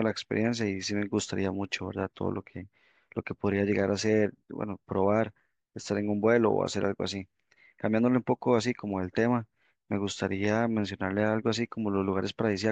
la experiencia y sí me gustaría mucho, ¿verdad? Todo lo que, lo que podría llegar a hacer, bueno, probar, estar en un vuelo o hacer algo así. Cambiándole un poco así como el tema, me gustaría mencionarle algo así como los lugares paradisíacos,